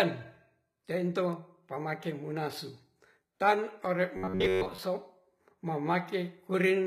tento pamake munasu tan ore mamihofo sop mamake kurin